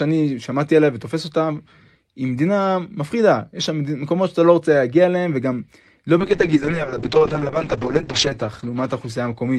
שאני שמעתי עליה ותופס אותה, היא מדינה מפחידה. יש שם מקומות שאתה לא רוצה להגיע אליהם, וגם לא בקטע גזעני, אבל בתור אדם לבן אתה בולט בשטח לעומת האוכלוסייה המקומית.